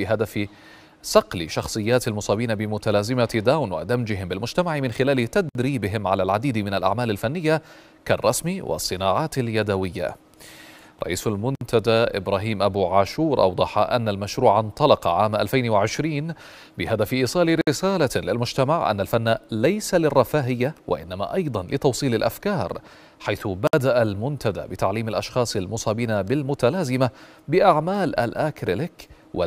بهدف صقل شخصيات المصابين بمتلازمة داون ودمجهم بالمجتمع من خلال تدريبهم على العديد من الأعمال الفنية كالرسم والصناعات اليدوية رئيس المنتدى إبراهيم أبو عاشور أوضح أن المشروع انطلق عام 2020 بهدف إيصال رسالة للمجتمع أن الفن ليس للرفاهية وإنما أيضا لتوصيل الأفكار حيث بدأ المنتدى بتعليم الأشخاص المصابين بالمتلازمة بأعمال الأكريليك